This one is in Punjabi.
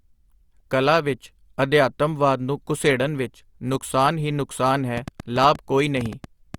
ਕਲਾ ਵਿਚ ਅਧਿਆਤਮਵਾਦ ਨੂੰ ਘੁਸੇੜਨ ਵਿਚ ਨੁਕਸਾਨ ਹੀ ਨੁਕਸਾਨ ਹੈ, ਲਾਭ ਕੋਈ ਨਹੀਂ.